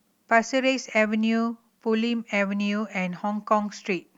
Pasir Ris Avenue Bulim Avenue and Hongkong Street